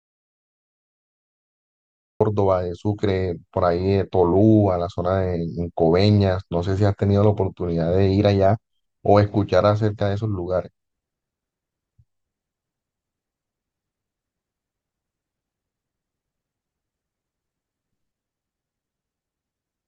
Córdoba, de Sucre, por ahí de Tolú, a la zona de Coveñas? No sé si has tenido la oportunidad de ir allá o escuchar acerca de esos lugares.